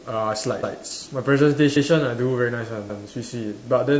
uh slides my presentation I do very nice one swee swee but